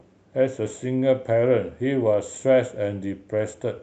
as a single parent he was stress and depressed